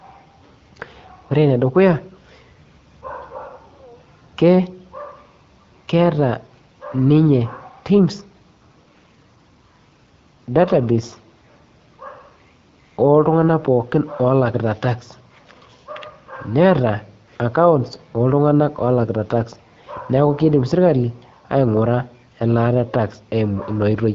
ore enedukuya ke keeta ninye TIMS database oltung'anak pookin olakita tax neeta accounts olakita tax neku keidim sirkali aing'ura elaata e tax eimu ina oitoi.